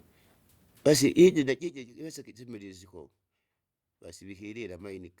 basi iji najiji jiwesa ikisimelile isikong'o. Basi vikilila amaini